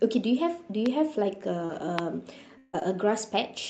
okay do you have do you have like a um a a grass patch